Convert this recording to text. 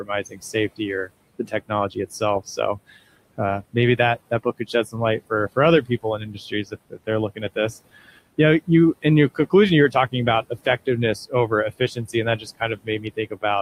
compromising safety or the technology itself. So uh, maybe that that book could shed some light for for other people in industries if, if they're looking at this. You know, you in your conclusion you were talking about effectiveness over efficiency, and that just kind of made me think about